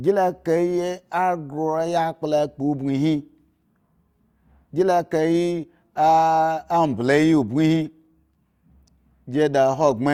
jila a kayi agro yakpla kpo obonne jila kaagi a mble ayi obon hi ji da ahogbkan